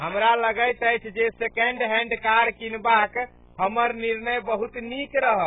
हमरा लगैत अछि जे सेकेंड हैंड कार किनबाक हमर निर्णय बहुत नीक